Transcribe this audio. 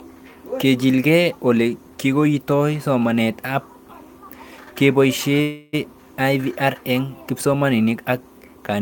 Kechig'ile ole kikoitoi somanet ab kepoishe IVR eng' kipsomanik ak